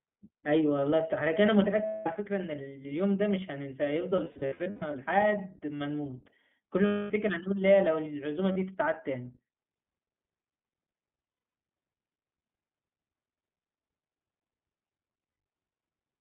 ايوه الله يفتح عليك انا متاكد على فكره ان اليوم ده مش هننساه هيفضل في ذاكرتنا لحد ما نموت كل نفتكر هنقول لا لو العزومه دي تتعاد تاني